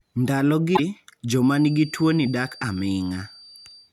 Ndalogi, joma nigi tuwoni dak aming'a.